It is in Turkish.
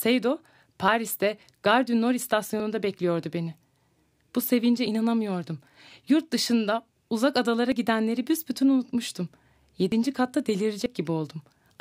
Seydo, Paris'te Gare du Nord istasyonunda bekliyordu beni. Bu sevince inanamıyordum. Yurt dışında uzak adalara gidenleri büsbütün unutmuştum. Yedinci katta delirecek gibi oldum.